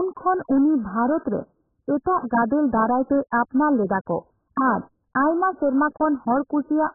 ᱩᱱ ᱠᱷᱚᱱ ᱩᱱᱤ ᱵᱷᱟᱨᱚᱛ ᱨᱮ ᱮᱴᱟᱜ ᱜᱟᱫᱮᱞ ᱫᱟᱨᱟᱭ ᱛᱮ ᱟᱯᱱᱟᱨ ᱞᱮᱫᱟᱠᱚ ᱟᱨ ᱟᱭᱢᱟ ᱥᱮᱨᱢᱟ ᱠᱷᱚᱱ ᱦᱚᱲᱠᱩᱥᱤᱭᱟ